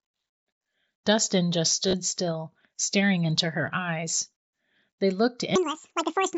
Dustin just stood still, staring into her eyes. They looked endless, like the forest